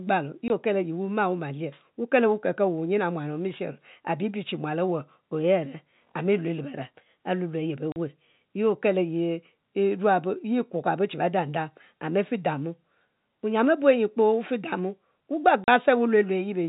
gbalo yi wukel lewekel, wuyin e'mual amishero, abi bi che mual aweh ohe are, amilue le bereb alulue ayeb e'wu e', yi akelo yi e’ yi kuka che bedam dum and betidamo, wuyiam abue nyi kpoo wufidamo wu gbal gba self wulue ye